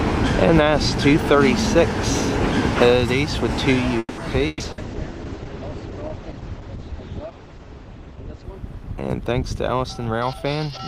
and that's 236 headed east with two UPs and thanks to Alliston Rail fan